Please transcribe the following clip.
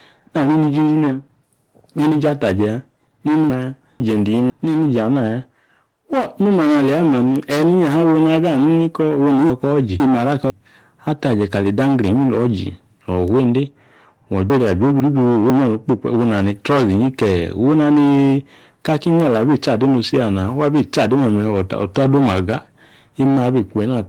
Nani nini iji inzunu ya, neni iji ataje̱ ya, neni iji e̱nde̱ iyima ya, neni iji ana ya fuo mime ani ali ama ni, eeni inyaha woyi ni iyima are ako̱ ko iji, ataje kati idangere inyi no̱ iji no fucnole wu uria ajuoju me̱me̱ wu nani trouser inyi ke, wana ni kaki ali bi tsi ade nosi ya wa bi tsi ade me̱me̱ o̱ta gomaga. Imme̱ abi ku ena